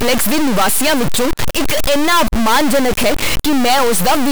complex ਦੇ ਨਿਵਾਸੀਆਂ ਵਿੱਚੋਂ ਇੱਕ ਇੰਨਾ ਅਪਮਾਨਜਨਕ ਹੈ ਕੀ ਮੈਂ ਉਸ ਦਾ